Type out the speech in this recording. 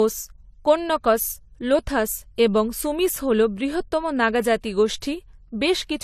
আওস, কোন্যকস, লোথাস এবং সুমিস হল বৃহত্তম নাগা জাতিগোষ্ঠী; বেশ কিছু